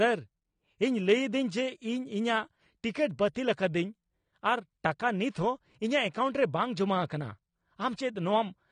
Sir ! ᱤᱧ ᱞᱟᱹᱭ ᱤᱫᱟᱹᱧ ᱡᱮ ᱤᱧ ᱤᱧᱟᱜ ᱴᱤᱠᱤᱴ ᱵᱟᱹᱛᱤᱞ ᱟᱠᱟᱫᱤᱧ ᱟᱨ ᱴᱟᱠᱟ ᱱᱤᱛᱦᱚᱸ ᱤᱧᱟᱜ ᱮᱹᱠᱟᱣᱩᱱᱴ ᱨᱮ ᱵᱟᱝ ᱡᱚᱢᱟ ᱟᱠᱟᱱᱟ ᱾ ᱟᱢ ᱪᱮᱫ ᱱᱚᱶᱟᱢ